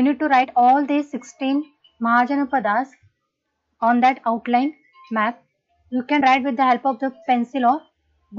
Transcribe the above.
need to write all these 16 Mahajanapadas on that outline map you can write with the help of the pencil or